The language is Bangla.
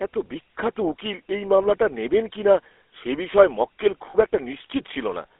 এত বিখ্যাত উকিল এই মামলাটা নেবেন কি না, সে বিষয়ে মক্কেল খুব একটা নিশ্চিত ছিল না।